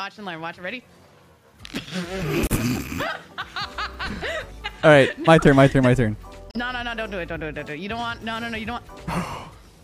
watch and learn. Watch. Ready? All right, my turn, my turn, my turn. No, no, no, don't do it, don't do it, don't do it. You don't want, no, no, no, you don't want.